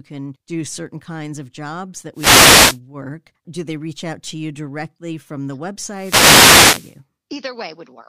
can do certain kinds of jobs that we think would work, do they reach out to you directly from the website or do they call you? Either way would work.